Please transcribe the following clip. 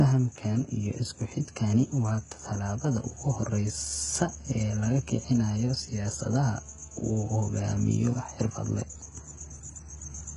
Fahamkan iyo isku xidhkani waa talaabada ugu horeysa ee lagu kicinayo siyaasadaha uu hogaamiyo xirfadle.